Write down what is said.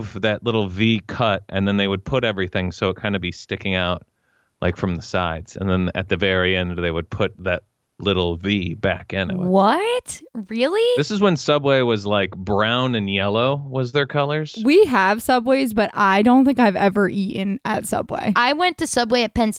that little V cut, and then they would put everything so it kind of be sticking out like from the sides, and then at the very end they would put that little V back in it. What? Really? This is when Subway was like brown and yellow was their colors. We have Subways, but I don't think I've ever eaten at Subway. I went to Subway at Penn